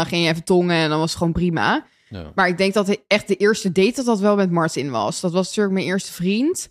ging je even tongen. En dan was het gewoon prima. Maar ik denk dat echt de eerste date dat dat wel met Martin was. Dat was natuurlijk mijn eerste vriend.